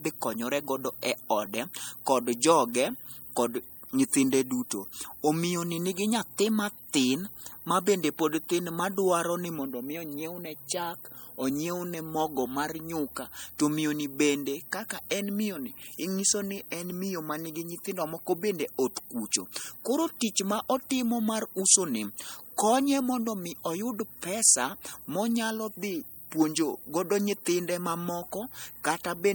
dhi konyore godo e ode kod joge kod nyithinde duto, miyoni nigi nyathi mathin mabende pod tin madwaro ni miyo onyiewne chak, onyiewne mogo mar nyuka, to miyoni bende kaka en miyoni, ng'iso ni en miyo manigi nyithindo moko bende ot kucho. Koro tich ma otimo mar usoni, konye mondo omi oyud pesa monyalo dhi puonjo god nyithinde mamoko kata bende